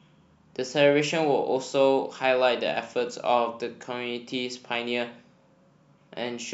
the celebration will also highlight the efforts of the community's pioneer and